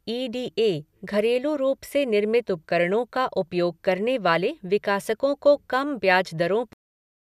E D A घरेलू रूप से निर्मित उपकरणों का उपयोग करने वाले विकासकों को कम ब्याज दरों